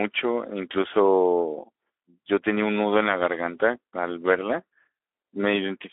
mucho, incluso yo tenía un nudo en la garganta al verla, me identificaba,